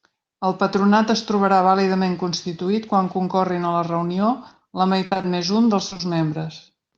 El Patronat es trobarà vàlidament constituït quan concorrin a la reunió la meitat més un dels seus membres.